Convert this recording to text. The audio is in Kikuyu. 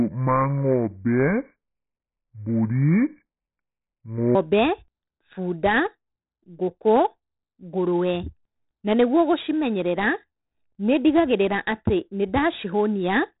ma ngombe, mbũri, ngombe, bunda, ngũkũ, ngũrwe, na nĩguo gũcimenyerera nĩndigagĩrĩra atĩ nĩ ndacihũnia